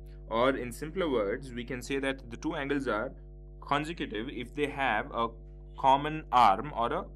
Or in simpler words, we can say that the two angles are consecutive if they have a common arm or a